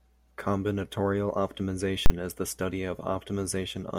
Combinatorial optimization is the study of optimization on